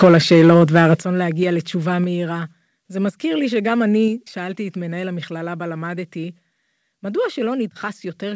כל השאלות והרצון להגיע לתשובה מהירה. זה מזכיר לי שגם אני שאלתי את מנהל המכללה בה למדתי, מדוע שלא נדחס יותר